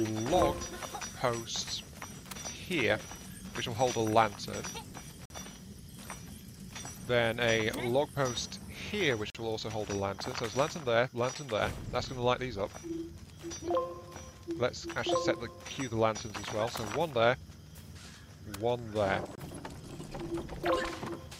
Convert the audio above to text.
log post here, which will hold a lantern. Then a log post here, which will also hold a lantern. So there's lantern there, lantern there. That's going to light these up. Let's actually set the cue the lanterns as well. So one there, one there.